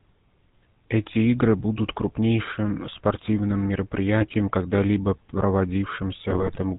Эти игры будут крупнейшим спортивным мероприятием, когда-либо проводившимся в этом